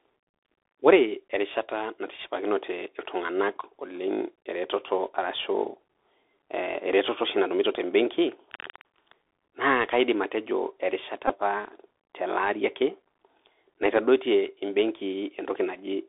Ore erishata natishipakinote iltung'anak oleng' ereteto arashu ereteto oshi natumito te benki, na kaidim atejo erishata apa tele ari ake, naitadoitie ibenkii entoki naji